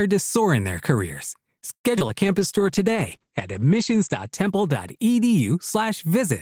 to soar in their careers. Schedule a campus tour today at admissions.temple.edu/slash visit.